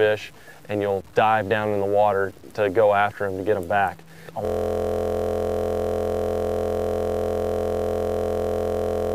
fish and you'll dive down in the water to go after them to get them back. A